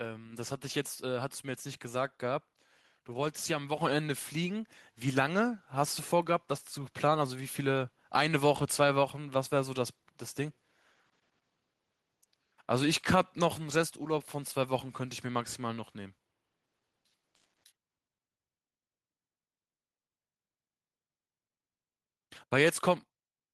Ähm, das hatte ich jetzt, äh, hattest du mir jetzt nicht gesagt gehabt. Du wolltest ja am Wochenende fliegen. Wie lange hast du vorgehabt, das zu planen? Also wie viele? Eine Woche, zwei Wochen? Was wäre so das, das Ding? Also ich hab noch einen Resturlaub von zwei Wochen, könnte ich mir maximal noch nehmen. Weil jetzt kommt,